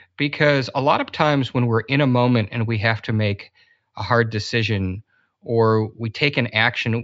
because a lot of times when we're in a moment and we have to make a hard decision, or we take an action,